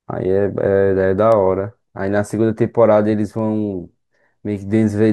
Aí é, é, é da hora. Aí na segunda temporada eles vão meio que desvendar